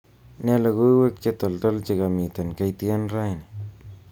Nee logoiwek chetoltol chekamiten K.T.N raini